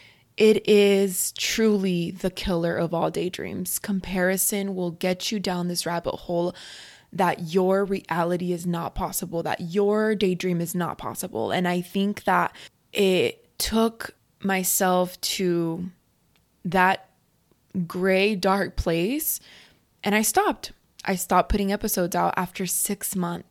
it is truly the killer of all daydreams. Comparison will get you down this rabbit hole that your reality is not possible, that your daydream is not possible. And I think that it took myself to that gray, dark place and I stopped. I stopped putting episodes out after six months.